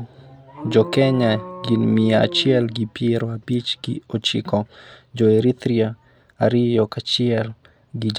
jo Kenya gin mia achiel gi piero abich gi ochiko, jo Eritrea ariyo kachiel gi